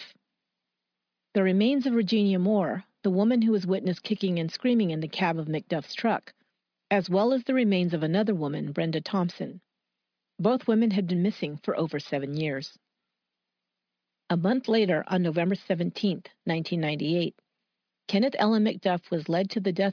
The remains of Virginia Moore the woman who was witnessed kicking and screaming in the cab of McDuff's truck, as well as the remains of another woman, Brenda Thompson. Both women had been missing for over seven years. A month later, on November 17, 1998, Kenneth Allen McDuff was led to the death